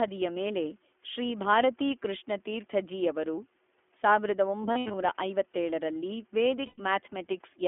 ತಳಹದಿಯ ಮೇಲೆ ಶ್ರೀ ಭಾರತೀ ಕೃಷ್ಣ ತೀರ್ಥಜಿಯವರು ೧೯೫೭ ರಲ್ಲಿ ವೇದಿಕ್ ಮ್ಯಾಥಮೆಟಿಕ್ಸ್